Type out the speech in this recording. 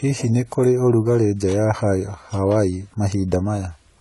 Hihi nĩ kũrĩ na ũrugarĩ nja ya Hawaii mahinda maya